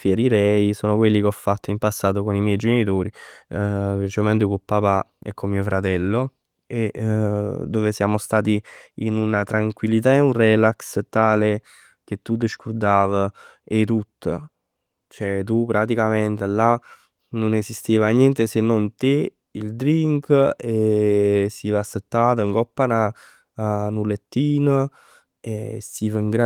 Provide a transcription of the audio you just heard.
preferirei sono quelli che io ho fatto in passato con i miei genitori. Specialmente con papà e con mio fratello e dove siamo stai in una tranquillità e in un relax tale che tu t' scurdav 'e tutt. Ceh tu praticament là non esisteva niente se non te, il drink e stiv assettat ngopp 'a 'na, 'a 'nu lettin e stiv n'grazia